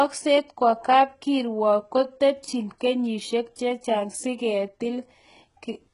kirwagkset koa kap kirwakiin kotebche kenyisyiek chechang siketil